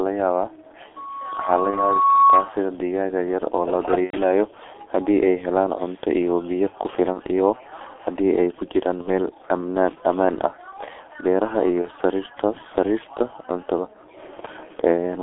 laga yawi kartaa sitha lo daryelayo hadii ee helan cunto iyo biyo kufilan iyo hadii ee kujiran mela aman ah beeraha iyo sarista waxaa